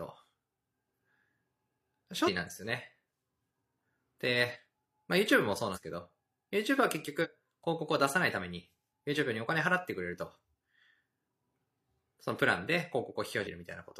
ど、正ーなんですよね。で、まあ YouTube もそうすけど、YouTube は結局広告を出さないために YouTube にお金払ってくれると、そのプランで広告を非表るみたいなこと